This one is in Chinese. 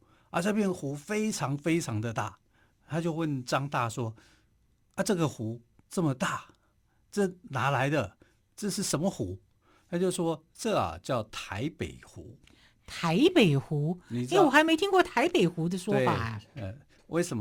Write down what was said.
啊。这片湖非常非常的大，他就问张大说：“啊，这个湖这么大，这哪来的？这是什么湖？”他就说：“这啊，叫台北湖。”台北湖，为我还没听过台北湖的说法。嗯，呃，为什